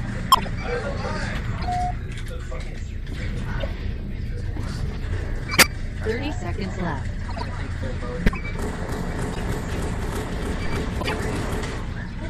seconds left.